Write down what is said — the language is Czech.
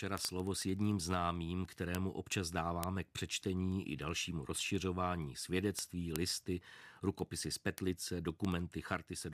včera slovo s jedním známým, kterému občas dáváme k přečtení i dalšímu rozšiřování svědectví, listy, rukopisy z Petlice, dokumenty Charty